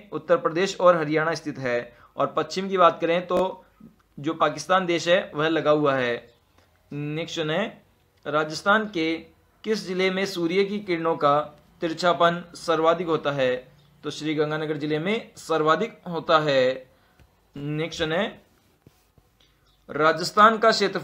उत्तर प्रदेश और हरियाणा स्थित है और पश्चिम की बात करें तो जो पाकिस्तान देश है वह लगा हुआ है नेक्स्ट क्वेश्चन है राजस्थान के किस जिले में सूर्य की किरणों का तिरछापन सर्वाधिक होता है तो श्री गंगानगर जिले में सर्वाधिक होता है नेक्स्ट क्वेश्चन है राजस्थान का क्षेत्रफल